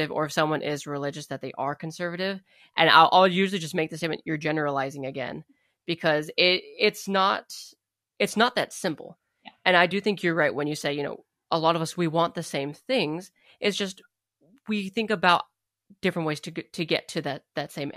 or if someone is religious that they are conservative. And I'll, I'll usually just make the statement, you're generalizing again, because it it's not it's not that simple. Yeah. And I do think you're right when you say, you know, a lot of us we want the same things. It's just we think about different ways to to get to that that same